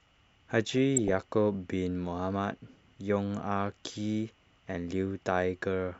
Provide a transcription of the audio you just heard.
Haji Ya'Acob Bin Mohamed Yong Ah Kee and Liu Thai Ker